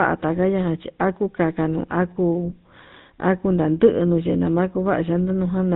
yejun akukanu kuu aku nanungu yanama'a, nakuya kuaka nankunujan